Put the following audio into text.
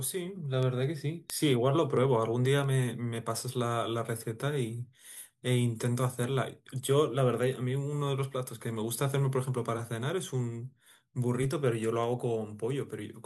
sí, la verdad que sí. Sí, igual lo pruebo. Algún día me, me pasas la, la receta y, e intento hacerla. Yo, la verdad, a mí uno de los platos que me gusta hacerme, por ejemplo, para cenar es un burrito, pero yo lo hago con pollo, pero yo-